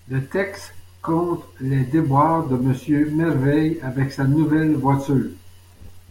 Le texte conte les déboires de Monsieur Merveille avec sa nouvelle voiture.